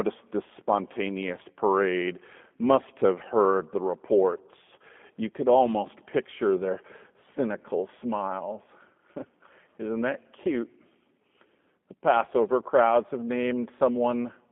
noticed this spontaneous parade, must have heard the reports. You could almost picture their cynical smiles. Isn't that cute? The Passover crowds have named someone